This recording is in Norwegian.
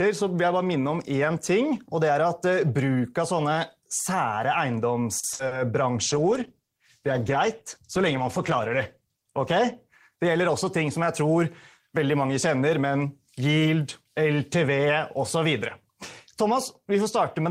så vil jeg bare minne om én ting, og det er at eh, bruk av sånne sære eiendomsbransjeord det er greit så lenge man forklarer det. Ok? Det gjelder også ting som jeg tror veldig mange kjenner, men Yield, LTV osv. Thomas, vi får starte med